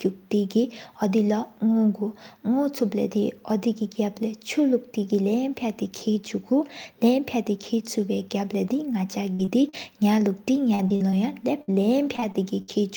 ཀུ་ཀ་གི ཨོ དེ་ལོ་ནོཀ་གུ ནོཀ་ཆུ་ཆོ་གི གྱབ་ལེ། ཆུ་ལུག་ཏི་གི ལྷྱམ་པྱ་ཏེ་མཁའ ཆུ་ཀུ། ལྷྱམ་པྱ་ཏེ་མཁའཇི་པོ་གག་གི་དེ། ནགཆ གི ནེག་ལུག་དིུ་ལབ་བྱ་མྱམ་པྱ་ཏེ་གི། མཁའ་